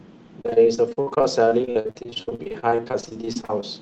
There IS A Food Court Selling Lentil Soup behind Kassidy's House